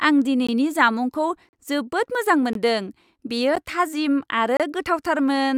आं दिनैनि जामुंखौ जोबोद मोजां मोनदों। बेयो थाजिम आरो गोथावथारमोन!